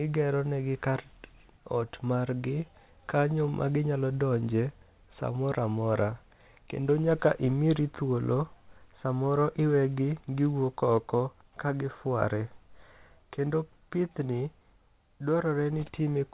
igeronegi kar ot margi kanyo maginyalo donje samoro amora. Kendo nyaka imiri thuolo samoro iwegi giwuok oko kagifware. Kendo pithni dwarore ni itime